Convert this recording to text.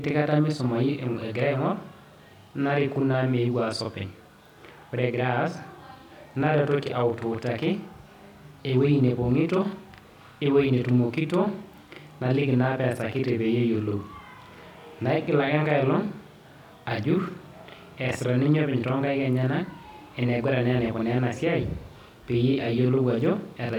metengenu egira aingor nariki naa meeu aas openy ore egira aas naretoki autaki iwoi natumokino, ewoi napongito peyie eyiolou naigil ake enkai olong ajur easita ninye tenkata nabo enegira naa aikuna enasia payiolou ajo